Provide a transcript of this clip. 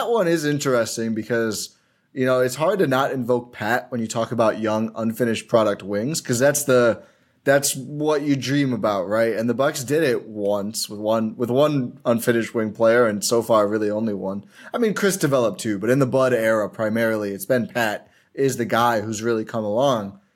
one is interesting because you know, it's hard to not invoke Pat when you talk about young unfinished product wings cuz that's the that's what you dream about, right? And the Bucks did it once with one with one unfinished wing player, and so far really only one. I mean, Khris developed too, but in the Bud era primarily, it's been Pat is the guy who's really come along.